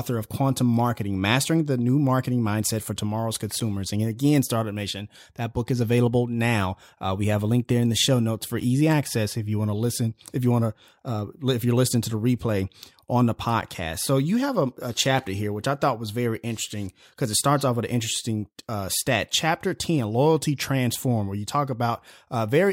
author of Quantum Marketing, Mastering the New Marketing Mindset for Tomorrow's Consumers. And again, Startup Nation, that book is available now. Uh, we have a link there in the show notes for easy access if you want to listen, if you want to, uh, if you're listening to the replay on the podcast. So you have a, a chapter here, which I thought was very interesting because it starts off with an interesting uh, stat. Chapter 10, Loyalty Transform, where you talk about a very